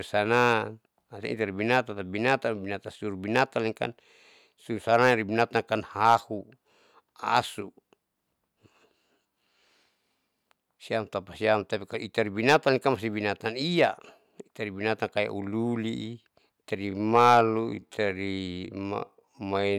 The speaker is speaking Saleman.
itaresanan malee binatan tati binatan binatan suru binatanikan susanari binatan hahu asu siam tapasiam tapi kalo itari binatan kan ibinatan ia itari binatan kaya uliuli ikari malu ikari